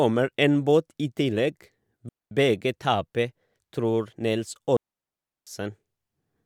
kommer en båt i tillegg, begge tape, tror Nils-Otto Eriksen.